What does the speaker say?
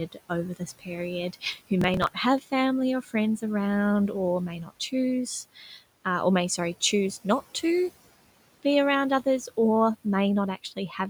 over this period, who may not have family or friends around, or may not choose, uh, or may, sorry, choose not to be around others or may not actually have